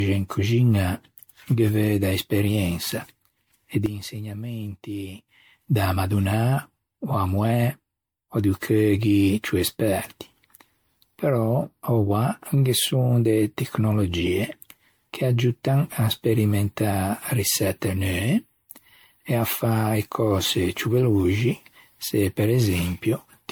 in cuxiña ghe veu da esperiensa e di insegnamenti da madonnâ, o a moæ, o di cheughi ciù esperti. Però oua ghe son de tecnologie che aggiuttan à sperimentâ riçette neue e à fâ e cöse ciù veloxi se per esempio ti